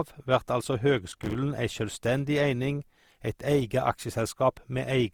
av vert altså høgskulen ei sjølvstendig eining, eit eige aksjeselskap med